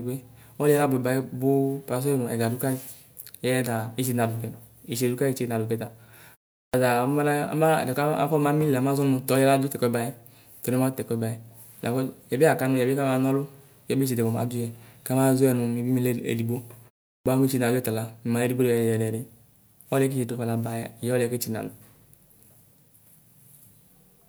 ɔluɛ la bʋɛbayɛ boo pase nu ɛga dukayi bua yɛtaa ize nadukɛ ize du kayi bua itsede nadu kɛta. Ɔta ɔmana ɔma akɔsu mamui maʒɔnu tɔliɛ laɖu tɛkuɛ bayɛ; Tabiakamɛ yɛbi kɛma nɔlu kiyɛbi itseɖe naɖuyɛtala mimaledigbo yɛɖiyɛɖiyɛɖi, ɔliɛ kitsede dufa labayɛ yɛɔliɛ ditinama.